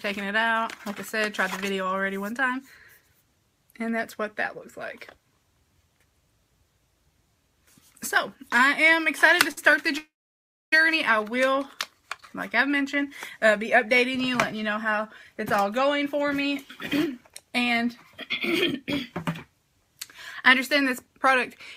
taken it out. Like I said, tried the video already one time. And that's what that looks like. So, I am excited to start the journey. I will, like I've mentioned, uh, be updating you, letting you know how it's all going for me. and I understand this product